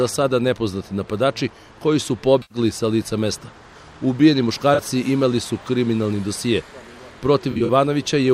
sada nepoznati napadači koji su pobegli sa lica mesta. Ubijeni muškarci imali su kriminalni dosije. Protiv Jovanovića je